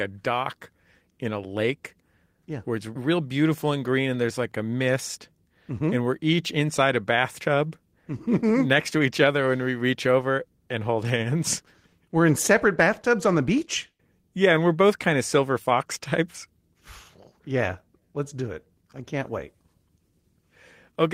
a dock in a lake? Yeah. Where it's real beautiful and green and there's like a mist mm-hmm. and we're each inside a bathtub mm-hmm. next to each other when we reach over and hold hands. We're in separate bathtubs on the beach? Yeah, and we're both kind of silver fox types. Yeah, let's do it. I can't wait. Okay,